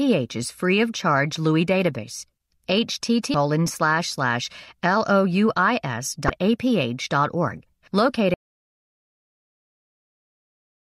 APH's free of charge Louis database. http colon slash slash louis dot aph dot org. Locate 200